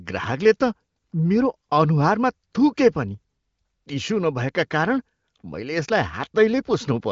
ग्राहकले त मेरो अनुहारमा थुके पनि। टिस्यु नभएका कारण मैले यसलाई हातैले पुछ्नुपऱ्यो।